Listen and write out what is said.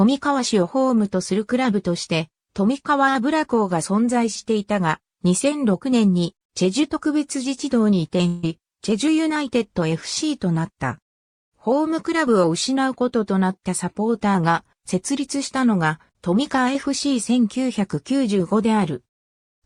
富川市をホームとするクラブとして、富川油港が存在していたが、2006年にチェジュ特別自治道に移転し、チェジュユナイテッド FC となった。ホームクラブを失うこととなったサポーターが設立したのが富川 FC1995 である。